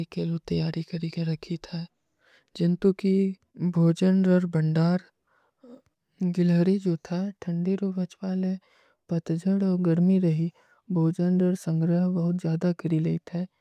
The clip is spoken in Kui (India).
ତରୀକେ ଲୋ ତିଯାରୀ କରୀ କେ ରଖୀ ଥା ହୈ। ଜିନ୍ତୋ କୀ ଭୋଜନ ରର ବଂଡାର, ଗିଲହରୀ ଜୋ ଥା ହୈ, ଥଂଦୀ ରୋ ବଚପାଲେ, ପତଜଡ ଔର ଗର୍ମୀ ରହୀ, ଭୋଜନ ରର ସଂଗ୍ରହ ବହୁତ ଜ୍ଯାଦା କରୀ ଲେ ଥା ହୈ।